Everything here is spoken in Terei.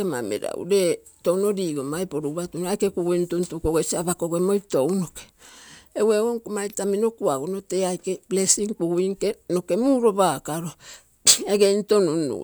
ama melagu lee touno ligomai porusu pa aike kugui ntuntu kogesi apako gemoi tounoke egu ego nkomma itamino kuagono tee aike prasing kuguinke noke muropakaro, ege into nunnugu